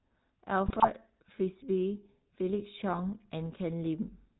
Alfred Frisby Felix Cheong and Ken Lim